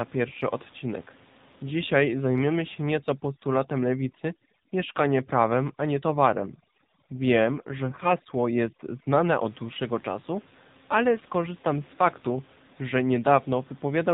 pierwszy odcinek. Dzisiaj zajmiemy się nieco postulatem lewicy, mieszkanie prawem, a nie towarem. Wiem, że hasło jest znane od dłuższego czasu, ale skorzystam z faktu, że niedawno wypowiadał